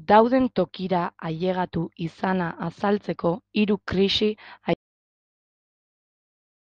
Dauden tokira ailegatu izana azaltzeko, hiru krisi